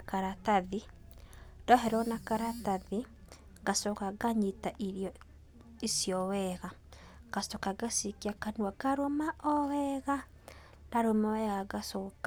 karatathi, ndoherwo na karatathi, ngacoka nganyita irio icio wega, ngacoka ngacikia kanua ngarũma o wega, ndarũma wega ngacoka